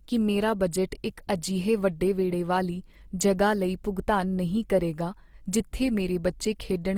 ਕਿ ਮੇਰਾ ਬਜਟ ਇੱਕ ਅਜਿਹੇ ਵੱਡੇ ਵਿਹੜੇ ਵਾਲੀ ਜਗ੍ਹਾ ਲਈ ਭੁਗਤਾਨ ਨਹੀਂ ਕਰੇਗਾ ਜਿੱਥੇ ਮੇਰੇ ਬੱਚੇ ਖੇਡਣਗੇ